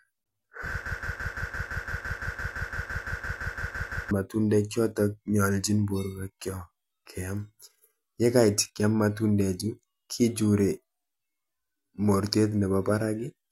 matundek chotok nyolchin borwekchok keam. Yekait kyam matundechu kichure mortet nepo barak